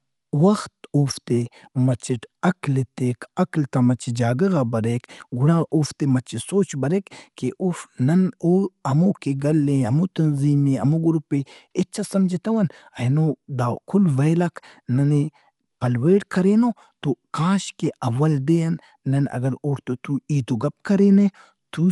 وخت اوفتے مچٹ عقل ایتک۔ عقل تا مچت جاگہ غا بریک۔ گُڑا اوفتے مچہ سوچ بریک کہ اوفک نن اوہمو کہ گل ئے، ہمو تنظیم ئے، ہمو گروپ ئے ہچس سمجھتون اینو دا کل ویلاک ننے پلویڑ کرینوتو کاش کہ اول دے ان نن اوڑ تو تُول- ہیت و گپ کرینہ،